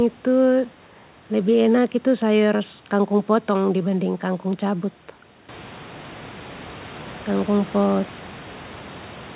itu, lebih enak itu sayur kangkung potong dibanding kangkung cabut. Kangkung potong